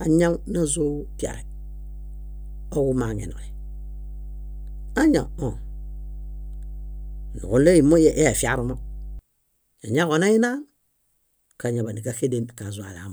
Añaw názo tiare, koġumaŋele. Añaw? Õo. Niġuɭoi mo íi efiarumo. Añaġo nainaan? Kañaḃaan níġaxeden kazuale